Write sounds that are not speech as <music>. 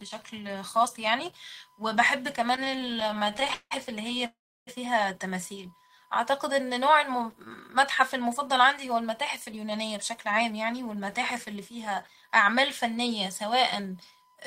بشكل خاص يعني ، وبحب كمان المتاحف اللي هي فيها تماثيل ، أعتقد إن نوع الم - <hesitation> المتحف المفضل عندي هو المتاحف اليونانية بشكل عام يعني والمتاحف اللي فيها أعمال فنية سواء